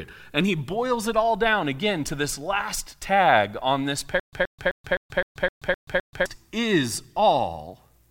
And he boils it all down again to this last tag on this is all